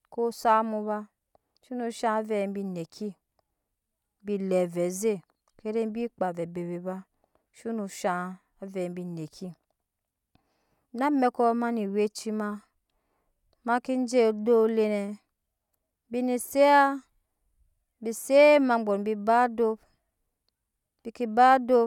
ko osak muba zhono shaŋ aveɛ bi neki bi lɛ avɛ ze kede bi neki na amɛkɔ ma ne eweci ma make je odop lenɛ bine zeya bise emagboro b ba odop bike zeya bise emaboro bi ba odop bike zeya bise emagboo bi ba odo bike ba odop